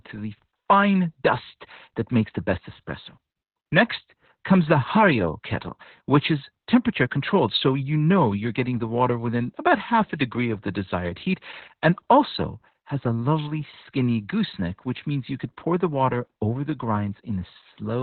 to the fine dust that makes the best espresso. Next comes the Hario kettle, which is temperature controlled, so you know you're getting the water within about half a degree of the desired heat and also has a lovely skinny gooseneck, which means you could pour the water over the grinds in a slow